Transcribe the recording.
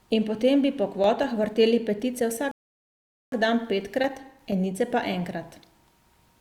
In potem bi po kvotah vrteli petice vsak dan petkrat, enice pa enkrat.